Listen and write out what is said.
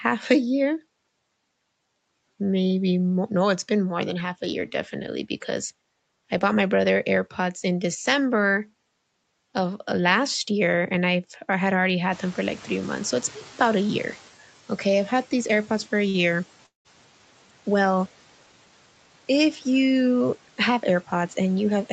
half a year maybe more, no, it's been more than half a year, definitely, because I bought my brother AirPods in December of uh, last year, and I've I had already had them for like three months, so it's been about a year. Okay, I've had these AirPods for a year. Well, if you have AirPods and you have